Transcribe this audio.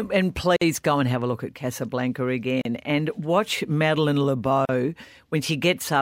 and please go and have a look at Casablanca again and watch Madeleine LeBeau when she gets up